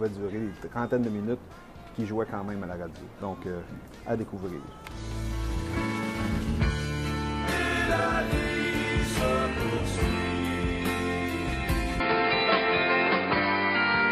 durer des trentaines de minutes, puis qui jouaient quand même à la radio. Donc, à découvrir.